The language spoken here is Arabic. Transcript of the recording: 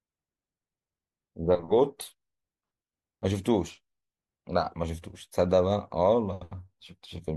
ذا جوت ما شفتوش لا ما شفتوش تصدق بقى اه والله ما شفتش الفيلم